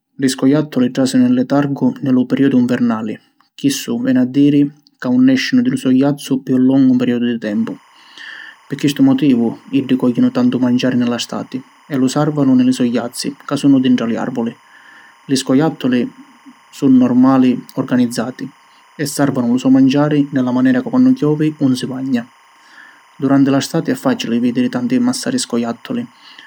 Li scojàttuli tràsinu in letargu nni lu perìodu nvernali, chissu veni a diri ca ‘un nèscinu di lu so jazzu pi un longu perìodu di tempu. Pi chistu motivu iddi cògghinu tantu manciari nni la stati e lu sàrvanu nni li so' jazzi ca sunnu dintra li àrvuli. Li scojàttuli sunnu armali organizzati e sàrvanu lu so manciari nni la manera ca quannu chiovi ‘un si vagna. Duranti la stati è fàcili vìdiri tanti massari scojàttuli